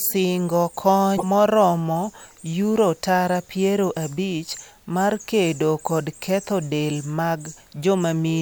osingo kony maromo Yuro tara piero abich mar kedo kod ketho del mag joma mine